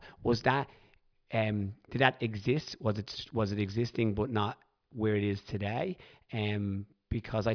Was that, um, did that exist? Was it, was it existing but not where it is today? Um, because I